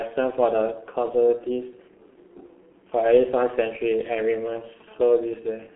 bastion for the Conservatives for at least one century and remains so this day